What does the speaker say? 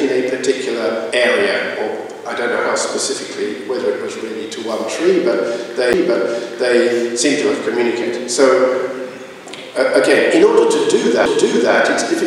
in a particular area, or I don't know how specifically, whether it was really to one tree, but they seem to have communicated. So uh, again, in order to do that, it's